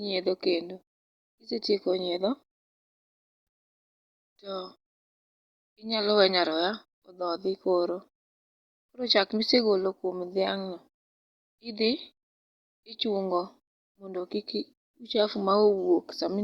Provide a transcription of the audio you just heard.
inyiedho kendo. Kisetieko nyiedho, to inyalo we nyaroya odhodhi koro. Koro chak misegolo kuom dhiang'no, idhi ichungo, mondo kik uchafu manowuok sami